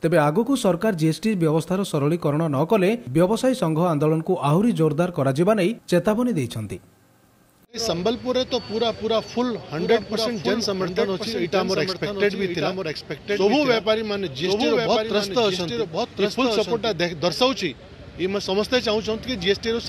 ତେବେ ଆଗକୁ ସରକାର ଜିଏସ୍ଟି ବ୍ୟବସ୍ଥାର ସରଳୀକରଣ ନ କଲେ ବ୍ୟବସାୟୀ ସଂଘ ଆନ୍ଦୋଳନକୁ ଆହୁରି ଜୋରଦାର କରାଯିବା ନେଇ ଚେତାବନୀ ଦେଇଛନ୍ତି संबलपुर तो पूरा पूरा फुल हंड्रेड परसेंट जन समर्थन अच्छी यहाँ आम एक्सपेक्टेड भी था सब व्यापारी मैंने जी एस त्रस्त अच्छा ये फुल सपोर्टा दर्शाऊँच समस्ते चाहूँ कि जीएसटी